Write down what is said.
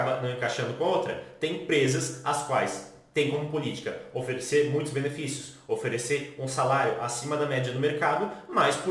não encaixando com a outra. Tem empresas as quais tem como política oferecer muitos benefícios, oferecer um salário acima da média do mercado, mas por